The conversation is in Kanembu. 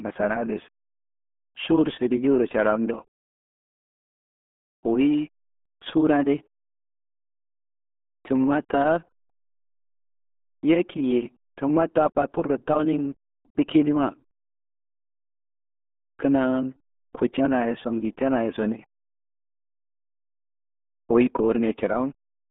nasara adi suwurso di jowuro carando wuyi suwur adi, tumma ta yaki ye tumma ta fotur tawuni bikinuwa, kina kuca layiso ngitta layiso di wuyi kowurniayi curawunu